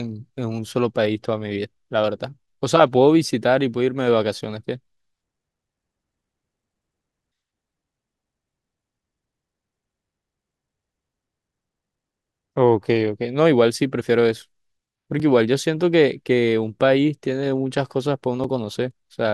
en, en un solo país toda mi vida, la verdad. O sea, puedo visitar y puedo irme de vacaciones, ¿qué? Ok, ok. No, igual sí prefiero eso. Porque igual yo siento que, que un país tiene muchas cosas para uno conocer. O sea,